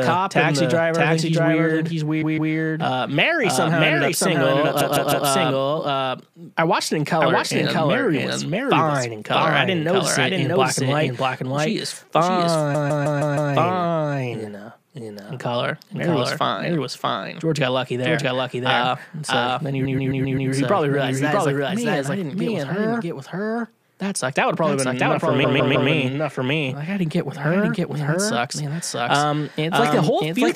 cop and the taxi driver think he's weird. Uh, Mary somehow ended up single. Uh, I watched it in color, and Mary was fine in color. I didn't notice it in black and white, but she is fine in uh, in color. Mary was fine. George got lucky there. Uh, so then he, he probably realized that. He's like, man, I didn't get with her. That sucked. That would probably been enough for me like I didn't get with her. Man, that sucks. Um, it's like the whole future's